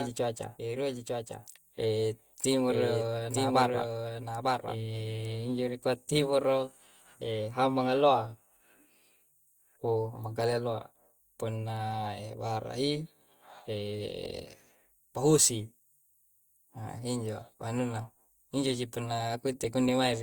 e rua ji cuaca, timoro na bara'. injo rikua timoro', e hambang alloa. Boh hambang kalea alloa. Punna bara'i, pahosi. Ah injo anunna. Injo ji punna kuittei kunni mae